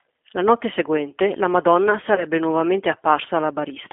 La notte seguente la Madonna sarebbe nuovamente apparsa alla barista a